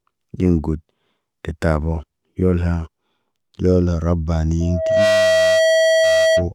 yin got, te tabo yolha. Yolo rab banii ti iiyi nen, yaako,